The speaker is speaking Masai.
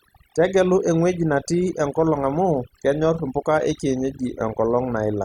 Tegelu engueji natii enkolong' amu kenyor mbuka ekienyeji enkolong' nailang'.